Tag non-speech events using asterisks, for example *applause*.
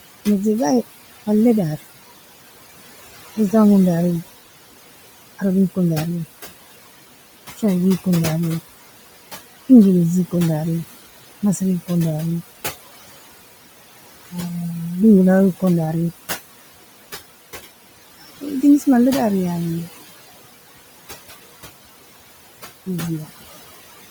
Muzigai malle dari rotan gon dari, arabi kon darin, shaigi kon dari, ingilizi kon dari, masri kon dari, *hesitation* dongolawi kon dari ayy jiniss malle dari yani *hesitation* muzigalaa,